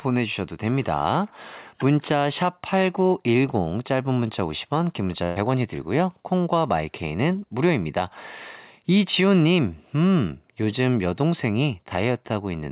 보내주셔도 됩니다. 문자 샵 8 9 1 0 짧은 문자 50원, 긴 문자 100원이 들고요. 콩과 마이케이는 무료입니다. 이지호님, 음, 요즘 여동생이 다이어트 하고